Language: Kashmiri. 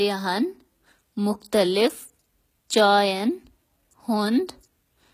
گرین ٹی، وائٹ ٹی، چائے ہٕنٛدۍ